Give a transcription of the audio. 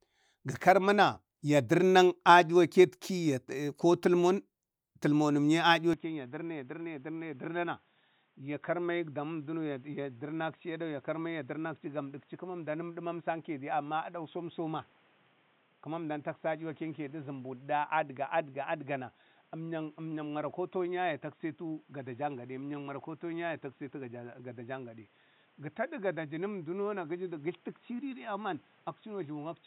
Ga karmina ya dərnak a'yuwaketki to tulmon, tulmonək ye a'yuwake ya dəma yadarna na ya karma yik da məmduno ya karma ya dərnakci, gamɗakci kəma ənda mamdə mamsanke, amma adau somsomma, kəma əmdan əmde taksann ayuwaken zumbuɗɗan aɗga, aɗga acagana əmnyan emyan marakwau tawan yaye ya taksaketu gadajan gade emyan marakwan. Gə taɗu gadajənən dəno na, na gatltəkchi irire yauman akchi a jluwun akchi